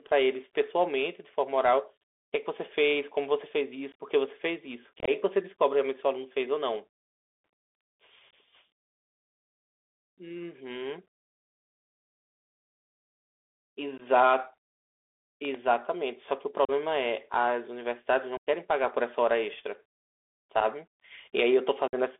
para eles pessoalmente, de forma oral, o que é que você fez, como você fez isso, por que você fez isso. Que é aí que você descobre realmente se o aluno fez ou não. S- Uhum. Exa exatamente. Só que o problema é, as universidades não querem pagar por essa hora extra, sabe? E aí eu tô fazendo, essas,